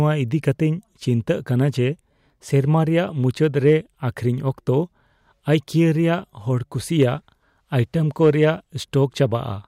ᱱᱚᱣᱟ ᱤᱫᱤ ᱠᱟᱛᱮᱧ ᱪᱤᱱᱛᱟᱹᱜ ᱠᱟᱱᱟ ᱡᱮ ᱥᱮᱨᱢᱟ ᱨᱮᱭᱟᱜ ᱢᱩᱪᱟᱹᱫ ᱨᱮ ᱟᱠᱷᱨᱤᱧ ᱚᱠᱛᱚ ᱟᱭᱠᱤᱭᱟ ᱨᱮᱭᱟᱜ ᱦᱚᱲᱠᱩᱥᱤᱭᱟᱜ ᱟᱭᱴᱮᱢ ᱠᱚ ᱨᱮᱭᱟᱜ ᱥᱴᱚᱠ ᱪᱟᱵᱟᱜᱼᱟ ᱾